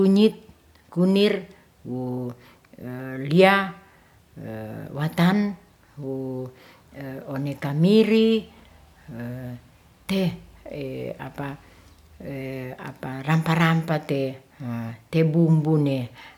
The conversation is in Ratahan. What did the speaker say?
kunyit, kunir, wo lia, watan, wo one kamiri, te rampa-rampa te, te bumbu ne.